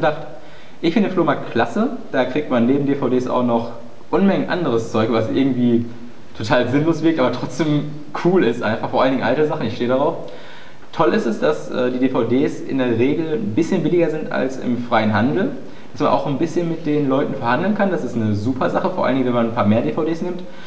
gedacht? Ich finde den Flohmarkt klasse, da kriegt man neben DVDs auch noch Unmengen anderes Zeug, was irgendwie total sinnlos wirkt, aber trotzdem cool ist einfach, vor allen Dingen alte Sachen, ich stehe darauf. Toll ist es, dass äh, die DVDs in der Regel ein bisschen billiger sind als im freien Handel, dass man auch ein bisschen mit den Leuten verhandeln kann, das ist eine super Sache, vor allen Dingen, wenn man ein paar mehr DVDs nimmt.